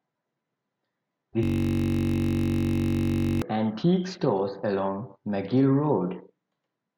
The the antique stores along Magill Road.